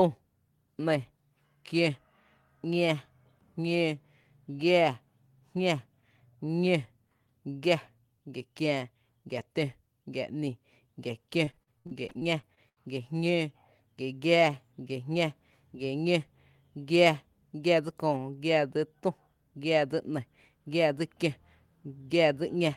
‘nɇ, kiǿ, ‘ñá, jñóó, giaa, jñá, ñó, giá, giakiää, gia tǿ, gia ‘ni, gia kiǿ, gia ‘ñá, gia jñǿǿ, gi giaa, gia jñá, gia ñó, giaa, giaa dsí Köö, giaa dsí tü, giaa dsí ‘ní, giaa dsí kiǿ, giaa dsí ‘ñá,